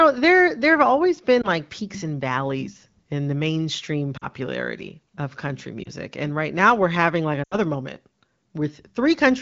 know, there there have always been like peaks and valleys in the mainstream popularity of country music. And right now we're having like another moment with three country